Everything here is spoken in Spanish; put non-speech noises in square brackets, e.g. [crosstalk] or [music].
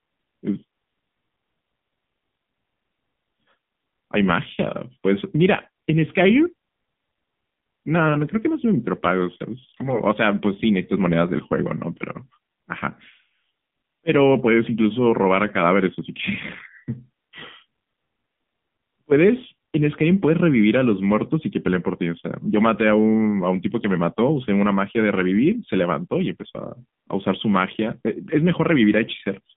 Es- hay magia. Pues mira, en Skyrim, no, no creo que no sea un micropago, ¿sabes? Es como, o sea, pues sí, necesitas monedas del juego, ¿no? Pero, ajá. Pero puedes incluso robar a cadáveres, así que [laughs] Puedes, en Skyrim puedes revivir a los muertos y que peleen por ti. O sea, yo maté a un, a un tipo que me mató, usé una magia de revivir, se levantó y empezó a, a usar su magia. Eh, Es mejor revivir a hechiceros.